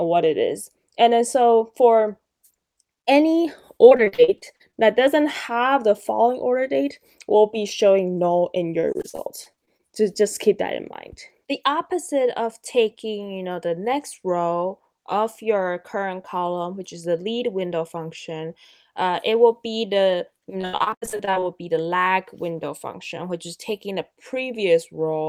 and what it is. And then so for any order date that doesn't have the following order date will be showing null in your result. So just keep that in mind. The opposite of taking, you know, the next row of your current column, which is the lead window function, uh, it will be the you know opposite of that will be the lag window function, which is taking the previous row